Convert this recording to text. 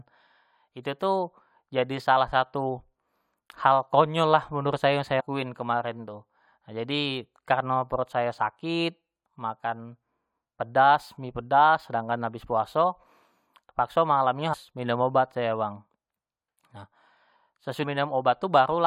itu tu jadi salah satu hal konyol lah menurut sayo, yang sayo lakuin kemaren tu, jadi kareno perut sayo sakit, makan pedas, mie pedas, sedangkan habis puaso, tepakso malam nyo harus minum obat sayo bang, nah, sesudah minum obat tu barulah